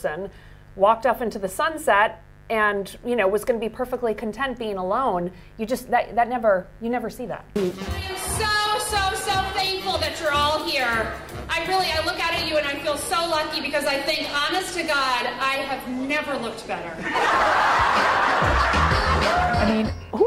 walked off into the sunset and you know was going to be perfectly content being alone you just that that never you never see that i'm so so so thankful that you're all here i really i look out at you and i feel so lucky because i think honest to god i have never looked better i mean who